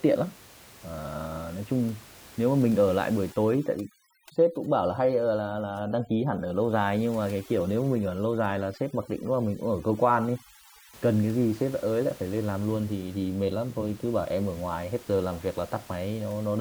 tiện lắm à, nói chung nếu mà mình ở lại buổi tối tại vì sếp cũng bảo là hay ờ, là là đăng ký hẳn ở lâu dài nhưng mà cái kiểu nếu mà mình ở lâu dài là sếp mặc định là mình cũng ở cơ quan đi cần cái gì sếp lại ới lại phải lên làm luôn thì thì mệt lắm thôi cứ bảo em ở ngoài hết giờ làm việc là tắt máy nó nó